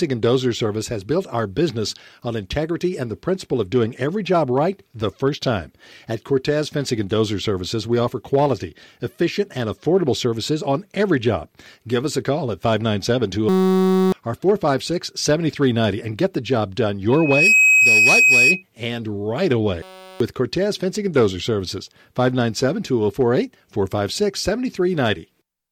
and Dozer Service has built our business on integrity and the principle of doing every job right the first time. At Cortez Fencing and Dozer Services, we offer quality, efficient, and affordable services on every job. Give us a call at 597 2048 or 456 7390 and get the job done your way, the right way, and right away with Cortez Fencing and Dozer Services. 597 2048 456 7390.